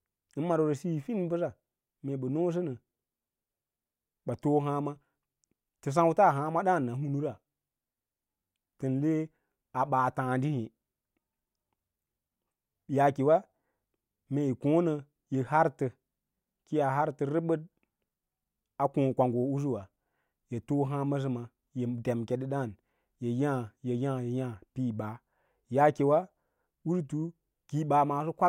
An marorí siyi fin bəsa mee ngə noosənə ngə foo hǎǎma fə sâuta hǎǎma ɗǎǎn a hamura tən he a baa tǎǎdi nê yaakewa mee yīkonə yi hantə kiyaa hartə rəbəd a kǒǒ a kǒǒ kwanggo usuwa yi foo hǎǎmasəma yi demkeɗə dǎǎn yi yǎǎ yi yaã- yi yaã pə yi ɓaa. Yaakewa nsutu ki yi ɓaa maaso